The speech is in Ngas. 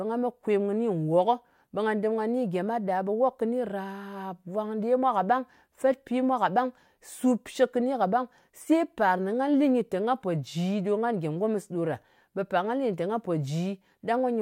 ɓe nga me kwem kɨni nwok, ɓe nga dɨm nga ni gyemat ɗa, ɓe wok kɨni raaap. Vwang ɗe mwa kaɓang, fet pi mwa kaɓang, sùp shɨk kɨni kaɓang, se pa nē nga lɨ nyɨ tè nga pò ji, ɗo ngan gyem gomɨs ɗo ɗa. Ɓe pà nga lɨ nyi tè nga pò ji ɗang ko ngɨ